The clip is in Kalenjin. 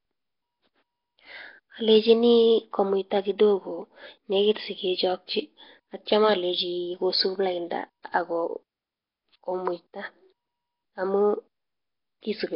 Alechini komuita kidogo negit si kochapchi kosup lain amun kesup